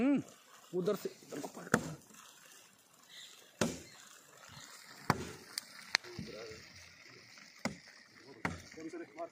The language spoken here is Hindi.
हम्म उधर से इधर को इधर